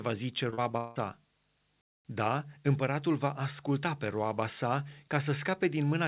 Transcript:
va zice roaba sa. Da, împăratul va asculta pe roaba sa ca să scape din mâna